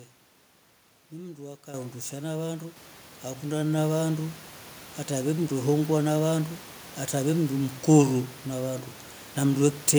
lenye ni mnundu akaye na wandu lakini atawe ni mnundu ewongwa na wangu ni mkuru na wangu na mnundu etwea